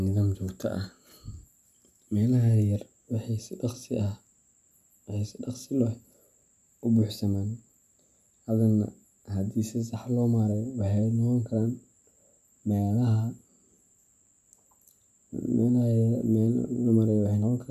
nidaam joogto ah. Meelaha yaryar waxay si dhakhso leh u buuxsamaan, haddana haddii si sax ah loo maareeyo, waxay noqon